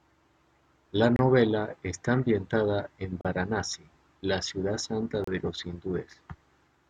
La novela está ambientada en Varanasi, la ciudad santa de los hindúes.